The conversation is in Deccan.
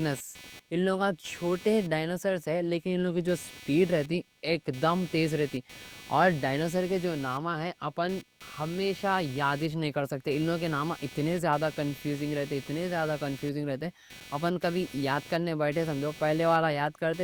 ان لوگا چھوٹے ڈائنوسر ہے لیکن ان لوگا جو سپیڈ رہتی اکدم تیز رہتی. اور ڈائنوسر کے جو نام ہے اپن ہمیشہ یادش نہیں کر سکتے. ان لوگا کے نام اتنے زیادہ کنفیوزنگ رہتے، اتنے زیادہ کنفیوزنگ رہتے. اپن کبھی یاد کرنے بیٹھے سنجو پہلے والا یاد کرتے،